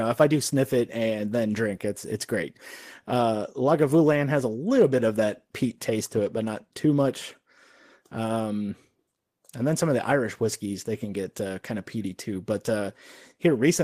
know, if I do sniff it and then drink, it's it's great. Uh, Lagavulin has a little bit of that peat taste to it, but not too much. Um, and then some of the Irish whiskeys they can get uh, kind of peaty too. But uh, here